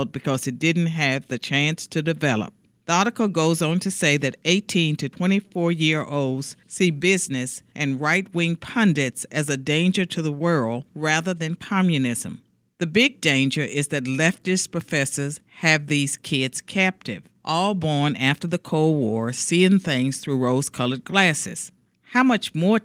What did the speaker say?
because it didn't have the chance to develop. The article goes on to say that 18 to 24 year olds see business and right wing pundits as a danger to the world rather than communism. The big danger is that leftist professors have these kids captive, all born after the Cold War, seeing things through rose colored glasses how much more